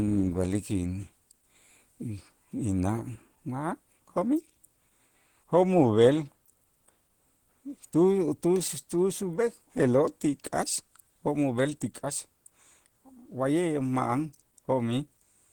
inwa'lik in- inna' ma'an jo'mij jo' ub'el tuy tux tu'ux ub'el je'lo' ti k'aax jo' ub'el ti k'aax, wa'ye' ma'an jo'mij